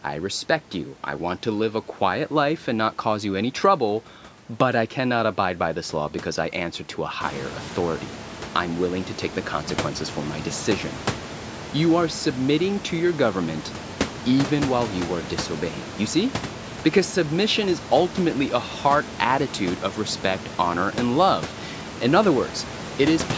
I respect you. I want to live a quiet life and not cause you any trouble, but I cannot abide by this law because I answer to a higher authority. I'm willing to take the consequences for my decision. You are submitting to your government even while you are disobeying. You see? Because submission is ultimately a heart attitude of respect, honor, and love. In other words, it is